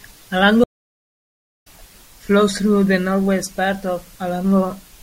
Alango flows through the northwest part of Alango